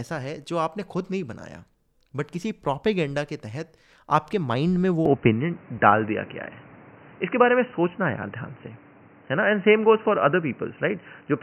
ऐसा है जो आपने खुद नहीं बनाया बट किसी प्रॉपेगेंडा के तहत आपके माइंड में वो ओपिनियन डाल दिया गया है इसके बारे में सोचना यार ध्यान से है ना and same goes for other peoples right जो